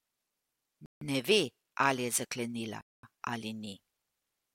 Ne ve, ali je zaklenila ali ni.